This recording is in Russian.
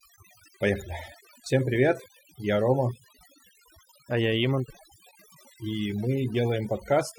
Поехали. Всем привет. Я Рома. А я Имант. И мы делаем подкасты.